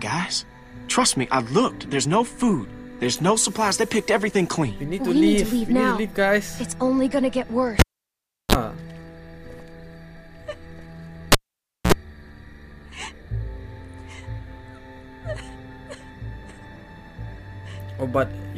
guys. Trust me, i looked. There's no food. There's no supplies. They picked everything clean. We need to we leave. Need to leave we now. need to leave, guys. It's only gonna get worse. Yeah. Oh, but